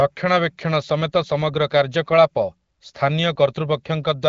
ରକ୍ଷଣାବେକ୍ଷଣ ସମେତ ସମଗ୍ର କାର୍ଯ୍ୟକଳାପ ସ୍ଥାନୀୟ କର୍ତ୍ତୃପକ୍ଷଙ୍କ